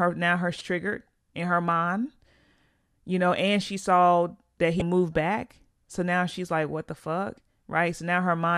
her now her shit triggered in her mind you know, and she saw that he done moved back. So now she's like, what the fuck? Right. So now her mind